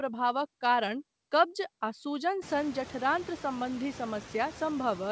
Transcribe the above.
प्रभावक कारण कब्ज आ सूजन सन जठरान्त्र सम्बन्धी समस्या सम्भव